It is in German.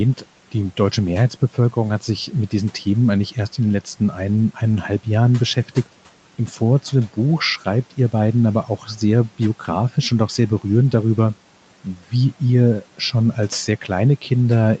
erwähnt, die deutsche Mehrheitsbevölkerung hat sich mit diesen Themen eigentlich erst in den letzten ein, eineinhalb Jahren beschäftigt. Im Vor zu dem Buch schreibt ihr beiden aber auch sehr biografisch und auch sehr berührend darüber, wie ihr schon als sehr kleine Kinder